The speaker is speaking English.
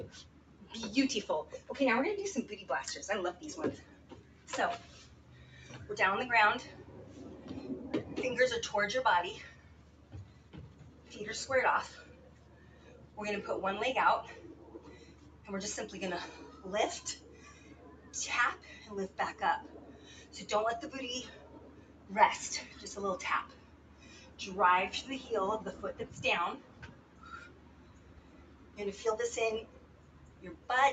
Beautiful. Okay, now we're gonna do some booty blasters. I love these ones. So, we're down on the ground. Fingers are towards your body. Feet are squared off. We're gonna put one leg out. And we're just simply gonna lift, tap, and lift back up. So don't let the booty rest, just a little tap. Drive to the heel of the foot that's down. You're gonna feel this in your butt,